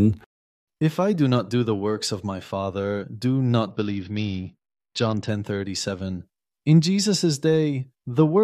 If I do not do the works of my Father, do not believe me. John 10:37. In Jesus' day, the